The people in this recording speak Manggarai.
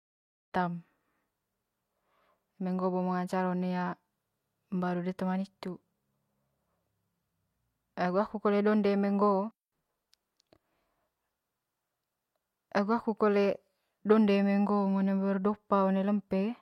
jeket hitam eme ngoo manga acara one mbaru de teman hitu ai aku kole donde eme ngoo agu aku kole donde eme ngoo ngo one mbaru de opa one lempe.